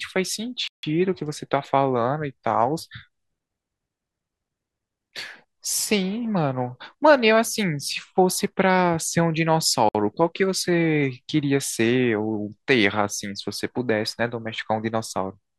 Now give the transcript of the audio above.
faz sentido o que você tá falando e tal. Sim, mano. Mano, eu assim, se fosse pra ser um dinossauro, qual que você queria ser ou terra, assim, se você pudesse, né, domesticar um dinossauro?